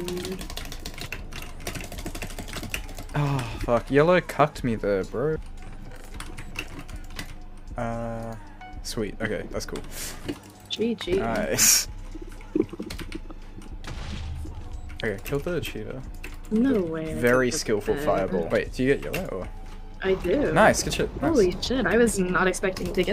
weird. Oh, fuck. Yellow cucked me there, bro. Uh, sweet. Okay, that's cool. GG. Nice. Okay, kill the achiever. No way. Very skillful fireball. Wait, do you get yellow or? I do. Nice, good shit. Nice. Holy shit, I was not expecting to get